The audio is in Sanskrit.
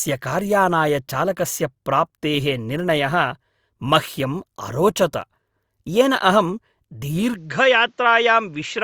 कार्यानाय चालकस्य प्राप्तेः निर्णयः मह्यम् अरोचत येन अहं दीर्घयात्रायां